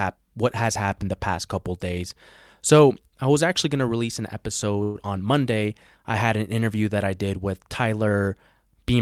hap- what has happened the past couple days. So I was actually going to release an episode on Monday. I had an interview that I did with Tyler